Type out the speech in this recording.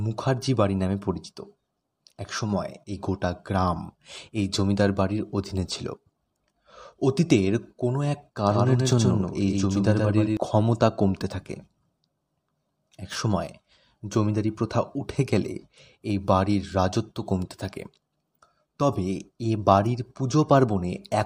মুখার্জি বাড়ি নামে পরিচিত একসময় এই গোটা গ্রাম এই জমিদার বাড়ির অধীনে ছিল অতীতের কোনো এক কারণের জন্য এই জমিদার বাড়ির ক্ষমতা কমতে থাকে একসময় জমিদারি প্রথা উঠে গেলে এই বাড়ির রাজত্ব কমতে থাকে তবে এ বাড়ির পুজো পার্বণে